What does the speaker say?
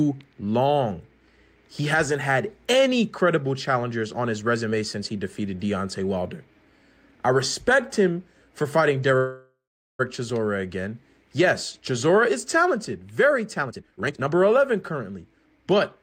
long. He hasn't had any credible challengers on his resume since he defeated Deontay Wilder. I respect him for fighting Derek Chisora again. Yes, Chisora is talented, very talented, ranked number 11 currently. But